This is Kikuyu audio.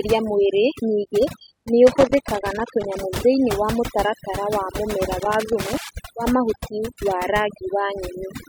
mwĩrĩ nyingĩ nĩũhũthĩkaga na tũnyamũ thĩiniĩ wa mũtaratara wa mũmera wa thumu wa mahuti wa rangi wa nyeni